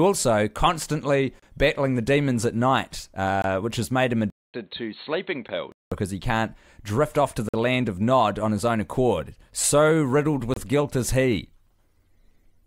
also constantly battling the demons at night, uh, which has made him addicted to sleeping pills because he can't drift off to the land of Nod on his own accord. So riddled with guilt is he.